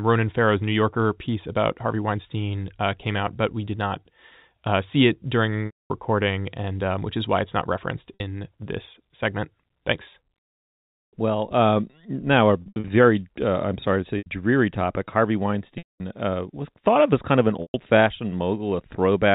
Ronan Farrow's New Yorker piece about Harvey Weinstein uh, came out, but we did not uh, see it during recording, and um, which is why it's not referenced in this segment. Thanks. Well, um, now a very, uh, I'm sorry to say, dreary topic. Harvey Weinstein uh, was thought of as kind of an old fashioned mogul, a throwback.